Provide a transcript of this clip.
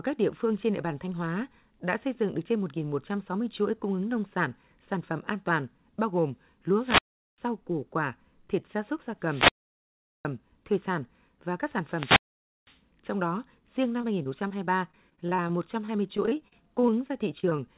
các địa phương trên địa bàn Thanh Hóa đã xây dựng được trên 1.160 chuỗi cung ứng nông sản, sản phẩm an toàn, bao gồm lúa rau củ quả, thịt gia súc gia thủy sản và các sản Trong đó, riêng năm 2023 là 120 chuỗi cung ứng ra thị trường